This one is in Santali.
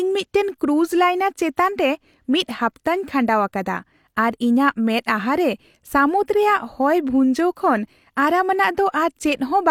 ᱢᱤᱫᱴᱟᱝ ᱠᱨᱩᱡ ᱞᱟᱭᱱᱟᱨ ᱪᱮᱛᱟᱱᱨᱮ ᱢᱤᱫ ᱦᱟᱯᱛᱟᱧ ᱠᱷᱟᱸᱰᱟᱣ ᱟᱠᱟᱫᱟ, ᱟᱨ ᱤᱧᱟᱹᱜ ᱢᱮᱫᱼᱟᱦᱟᱨᱮ ᱥᱟᱹᱢᱩᱫ ᱨᱮᱭᱟᱜ ᱦᱚᱭ ᱵᱷᱩᱡᱟᱹᱣ ᱠᱷᱚᱱ ᱟᱨᱟᱢᱟᱱᱟᱜ ᱫᱚ ᱟᱨ ᱪᱮᱫ ᱦᱚᱸ